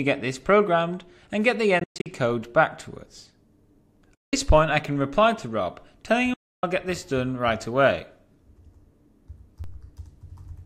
get this programmed and get the NC code back to us? this point I can reply to Rob, telling him I'll get this done right away.